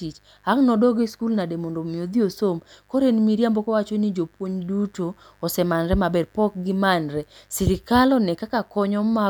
tich ang'ne odog eskul nade mondo mi odhi osom. Koro en miriambo kowachoni jopuonj duto osemanore maber pok gimannre. Sirikal one kaka konyo mago